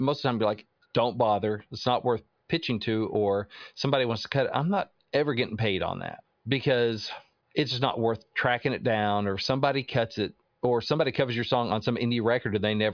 most of the time, you're like, don't bother. It's not worth pitching to, or somebody wants to cut it. I'm not ever getting paid on that because it's just not worth tracking it down, or if somebody cuts it, or somebody covers your song on some indie record and they never